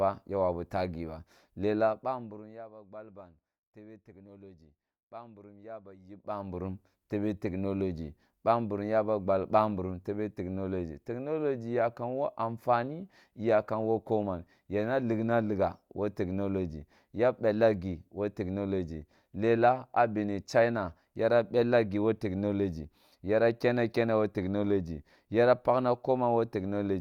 ya wawu talighi ba lelah babīrim yaba gbalban ni tebe technology, babirim ya ba yip babirim, tebe technology, babirim ya ba gbal babirim tebe technology technology ya kam ko amfani eyakam ko koman, yira rikna righa woh technology, ya bella gi woh technology, lelah ah bemi china yera belleh gi woh technology, yira kena kenneh woh technology, yira kena kenneh woh technology, yira pakna koman woh technology,